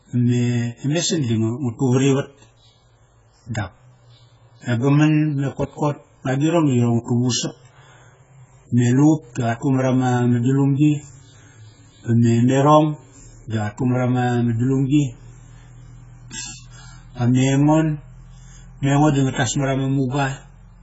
e mesan di nga tu varivat. Dap e gaman, e kotkot pa girong dirong nga tu vusap. E lup di qa tu marama, ma gilumgi. Ba me merong di qa tu marama, ma gilumgi. Ba mengon, mengon di nga tas marama muga.